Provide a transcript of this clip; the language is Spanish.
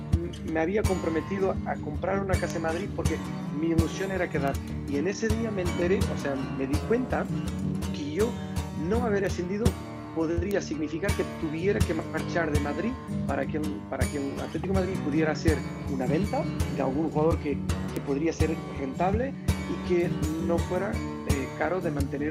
me había comprometido a comprar una casa en Madrid porque mi ilusión era quedar. Y en ese día me enteré, o sea, me di cuenta que yo no haber ascendido podría significar que tuviera que marchar de Madrid para que para que el Atlético de Madrid pudiera hacer una venta de algún jugador que, que podría ser rentable y que no fuera eh, caro de mantener